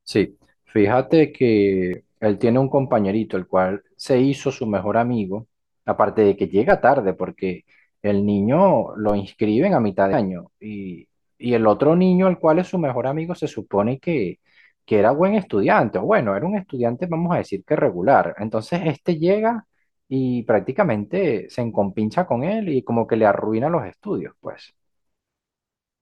Sí, fíjate que él tiene un compañerito, el cual se hizo su mejor amigo, aparte de que llega tarde, porque el niño lo inscriben a mitad de año y, y el otro niño, el cual es su mejor amigo, se supone que, que era buen estudiante, o bueno, era un estudiante, vamos a decir que regular. Entonces este llega y prácticamente se encompincha con él y como que le arruina los estudios, pues.